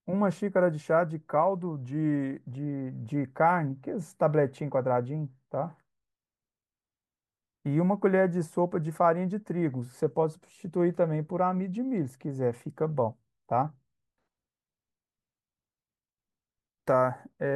Uma xícara de chá de caldo de, de, de carne, que é esse tabletinho quadradinho, tá? E uma colher de sopa de farinha de trigo. Você pode substituir também por amido de milho, se quiser, fica bom, tá? Tá.